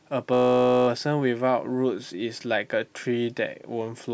A person without roots is like A tree that won't